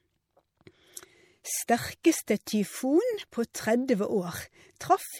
Sterkeste tyfon på 30 år traff